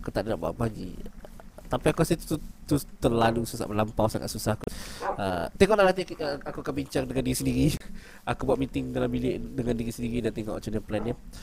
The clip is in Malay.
tak ada nak buat pagi Tapi aku rasa tu, tu, tu terlalu susah Melampau sangat susah kot uh, Tengoklah nanti aku, uh, aku akan bincang dengan diri sendiri Aku buat meeting dalam bilik dengan diri sendiri dan tengok macam mana plan dia